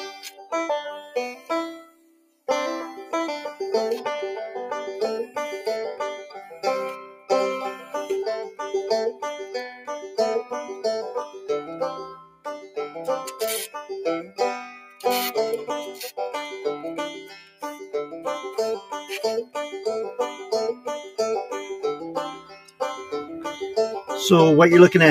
So what you're looking at